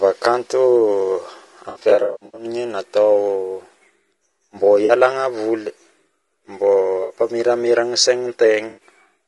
zavakanto am fiarahaminigny natao mbao hialagna voly mbao hampamiramiragna saignitegna